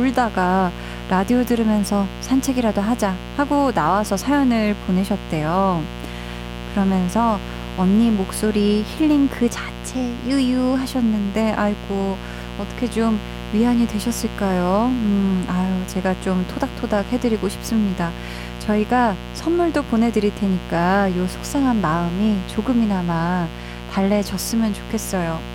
울다가 라디오 들으면서 산책이라도 하자 하고 나와서 사연을 보내셨대요. 그러면서 언니 목소리 힐링 그 자체 유유 하셨는데 아이고 어떻게 좀 위안이 되셨을까요? 음, 아유 제가 좀 토닥토닥 해드리고 싶습니다. 저희가 선물도 보내드릴 테니까 요 속상한 마음이 조금이나마 달래졌으면 좋겠어요.